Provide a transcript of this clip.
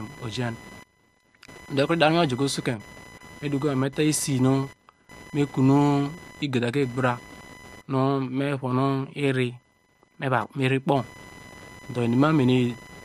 ojan do ekro dar mu iwin ojukro sokem me ta esinu mr kon igada igbara nu me vonu ivi meva kpo ivi kpom inum ma me ne